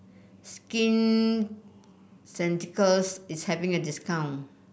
Skin Ceuticals is having a discount